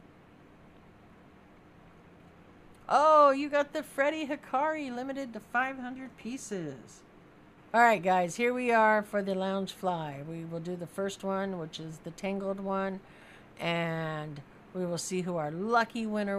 Oh, you got the Freddy Hikari limited to 500 pieces. Alright guys, here we are for the Loungefly. We will do the first one, which is the Tangled one. And we will see who our lucky winner